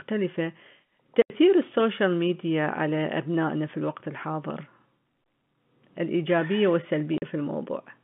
مختلفه تاثير السوشيال ميديا على ابنائنا في الوقت الحاضر الايجابيه والسلبيه في الموضوع